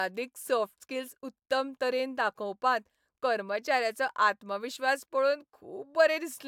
मोलादीक soft skills उत्तम तरेन दाखोवपांत कर्मचाऱ्याचो आत्मविश्वास पळोवन खूब बरें दिसलें.